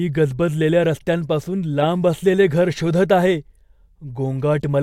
गजबजलेल्या रस्त्यांपासून लांब असलेले घर शोधत आहे. गोंगाट मला